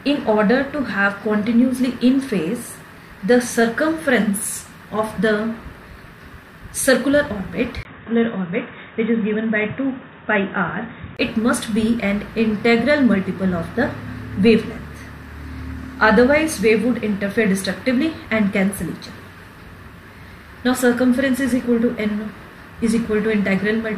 in order to have continuously in phase the circumference of the circular orbit circular orbit which is given by 2 pi r it must be an integral multiple of the wavelength otherwise wave would interfere destructively and cancel each other now circumference is equal to n is equal to integral